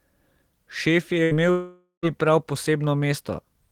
Šef je imel prav posebno mesto.